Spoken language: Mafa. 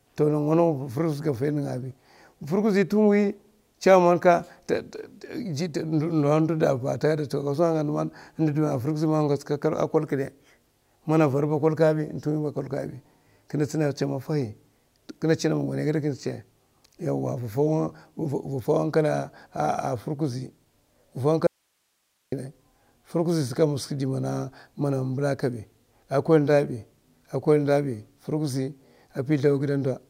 Tomana firizika fai ninga bi firkuzi tuwi ndou ndadapa a ta gad man, man firkin man in gats ka a kwelka de mana varba a kwel k aba in tuwi ba a kwelka i kina tsina tsu maffabi king tsina ma man igadakwa sa tsa vina faw hallkali a firkuzi. Vina faw hankali kina firkuzi sa kam skwi indi in mbila kabi a kwel ndou li firkuzi a pi sldoma gida ndou